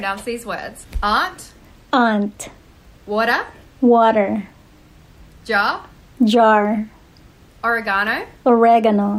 pronounce these words. Aunt. Aunt. Water. Water. Jar. Jar. Oregano. Oregano.